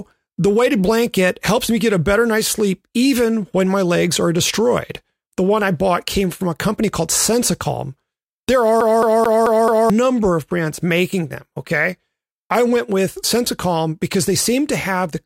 the weighted blanket helps me get a better night's sleep even when my legs are destroyed. The one I bought came from a company called Sensacalm. There are number of brands making them, okay? I went with Sensacalm because they seem to have the